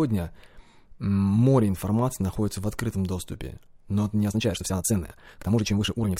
сегодня, море информации находится в открытом доступе. Но это не означает, что вся она ценная. К тому же, чем выше уровень